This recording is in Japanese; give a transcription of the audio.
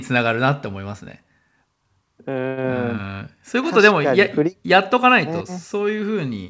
つながるなって思いますね。うんそういうことでもややっとかないと、そういうふうに